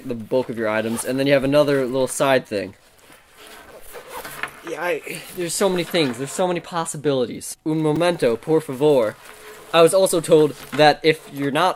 the bulk of your items, and then you have another little side thing. Yeah, I, there's so many things. There's so many possibilities. Un momento, por favor. I was also told that if you're not